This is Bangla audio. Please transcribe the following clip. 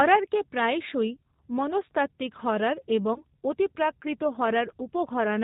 হররকে প্রায়শই মনস্তাত্ত্বিক হরর এবং অতিপ্রাকৃত হরর উপ ঘরানায়